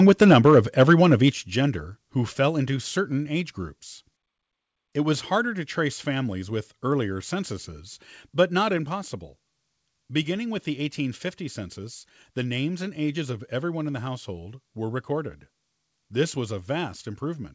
with the number of everyone of each gender who fell into certain age groups. It was harder to trace families with earlier censuses, but not impossible. Beginning with the 1850 census, the names and ages of everyone in the household were recorded. This was a vast improvement,